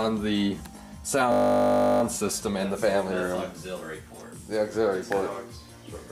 on the sound system in the family room. The auxiliary port.